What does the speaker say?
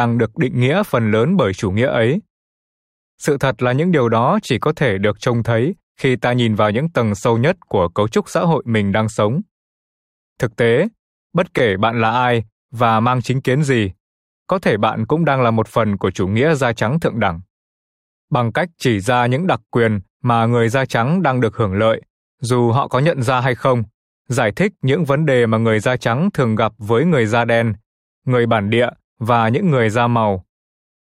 đang được định nghĩa phần lớn bởi chủ nghĩa ấy sự thật là những điều đó chỉ có thể được trông thấy khi ta nhìn vào những tầng sâu nhất của cấu trúc xã hội mình đang sống thực tế bất kể bạn là ai và mang chính kiến gì có thể bạn cũng đang là một phần của chủ nghĩa da trắng thượng đẳng bằng cách chỉ ra những đặc quyền mà người da trắng đang được hưởng lợi dù họ có nhận ra hay không giải thích những vấn đề mà người da trắng thường gặp với người da đen người bản địa và những người da màu.